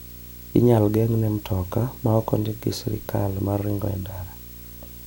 Inyal ngeng'ne mtoka ma ok ondiki gi sirkal mar ringo e ndara.